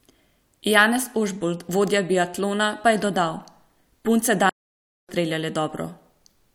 Janez Ožbolt, vodja biatlona pa je dodal: "Punce streljale dobro.